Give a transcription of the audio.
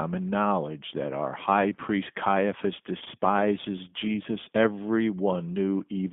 common knowledge that our high priest Caiaphas despises Jesus. Everyone knew evil